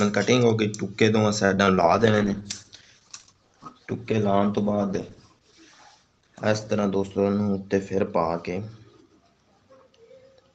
cutting होगी टुके दो सैडा ला देने ने टुके लाने तो बाद इस तरह दोस्तों उत्ते फिर पा के